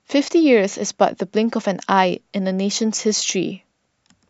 fifty years is but the blink of an eye in a nation's history